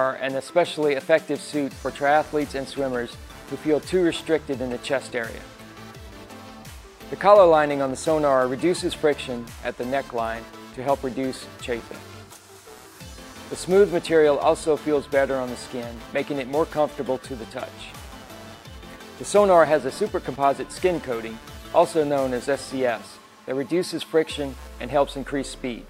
an especially effective suit for triathletes and swimmers who feel too restricted in the chest area. The collar lining on the sonar reduces friction at the neckline to help reduce chafing. The smooth material also feels better on the skin, making it more comfortable to the touch. The sonar has a super composite skin coating, also known as SCS, that reduces friction and helps increase speed.